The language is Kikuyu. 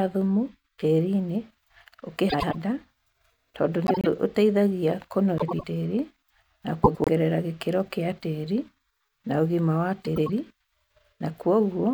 thumu tĩrini ũkĩhanda tandũ nĩ ũteithagia kũnoria tĩri na kũongerera gĩkĩro gia tĩri na ũgima wa tĩri na kũogwo